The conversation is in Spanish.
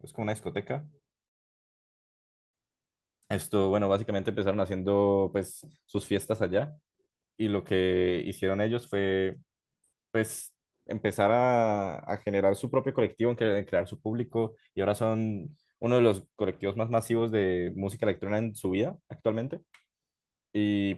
Es como una discoteca. Esto, bueno, básicamente empezaron haciendo pues sus fiestas allá y lo que hicieron ellos fue pues empezar a, a generar su propio colectivo, en cre- en crear su público y ahora son uno de los colectivos más masivos de música electrónica en su vida actualmente. y